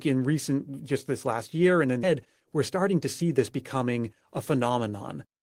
in recent, just this last year and in the ahead, we're starting to see this becoming a phenomenon.